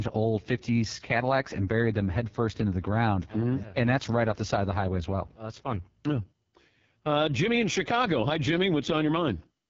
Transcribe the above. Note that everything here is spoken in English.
of old 50s Cadillacs and buried them headfirst into the ground. Mm-hmm. Yeah. And that's right off the side of the highway as well. Uh, that's fun. Yeah. Uh, Jimmy in Chicago. Hi, Jimmy. What's on your mind?